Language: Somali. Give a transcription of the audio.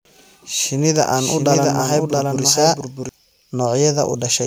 Shinnida aan u dhalan waxay burburisaa noocyada u dhashay.